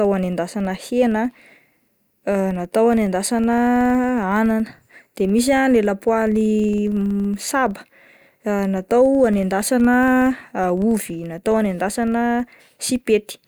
anendasana hena natao anendasana anana, de misy ah ny lapoaly saba natao anendasana ovy, natao anendasana sipety,